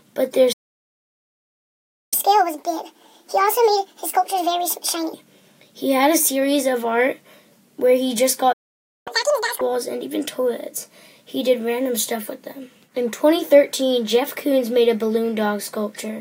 but their scale was big. He also made his sculptures very shiny. He had a series of art where he just got vacuums, basketballs, and even toilets. He did random stuff with them. In 2013, Jeff Koons made a balloon dog sculpture.